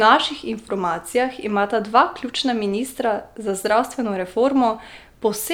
naših informacijah imata dva ključna ministra za zdravstveno reformo povsem